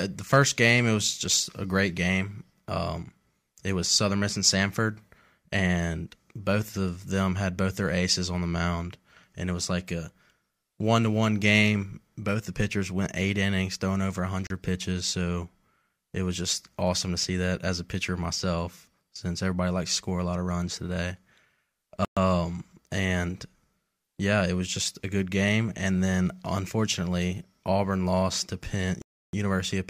the first game, it was just a great game. Um, it was Southern Miss and Samford, and both of them had both their aces on the mound, and it was like a one to one game. Both the pitchers went eight innings, throwing over hundred pitches, so it was just awesome to see that as a pitcher myself, since everybody likes to score a lot of runs today. Um, and yeah, it was just a good game. And then unfortunately, Auburn lost to Penn, University of